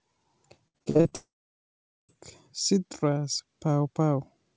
ketikab logoek-citrus, pawpaw